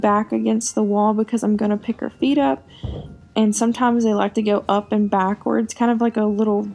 back against the wall because I'm going to pick her feet up and sometimes they like to go up and backwards, kind of like a little